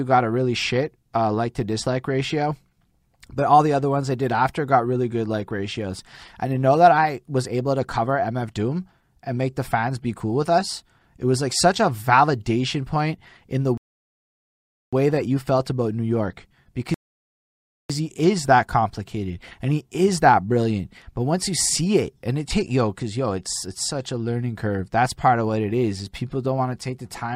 got a really shit uh, like to dislike ratio but all the other ones I did after got really good like ratios. And to know that I was able to cover MF Doom and make the fans be cool with us, it was like such a validation point in the way that you felt about New York because he is that complicated and he is that brilliant. But once you see it, and it take yo, cause yo, it's it's such a learning curve. That's part of what it is. Is people don't want to take the time